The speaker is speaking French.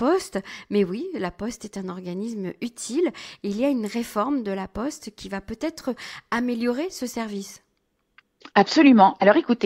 poste. Mais oui, la poste est un organisme utile. Il y a une réforme de la poste qui va peut-être améliorer ce service. Absolument. Alors écoutez,